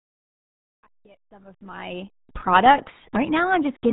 to where I get some of my products, right now I'm just getting